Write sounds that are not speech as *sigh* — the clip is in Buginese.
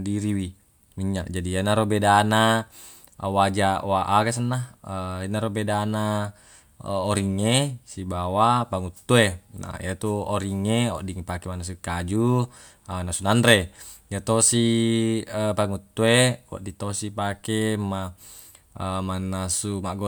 sendiri wi minynyaq jadi yenaro bedana waja- wa- aga senna *hesitation* yenaro bedana oringnge sibawa panguttue na yetu oringnge odding ipake mannasu kaju mannasu nanre ya tosi panguttue wedding tosi ipake ma- *hesitation* mannasu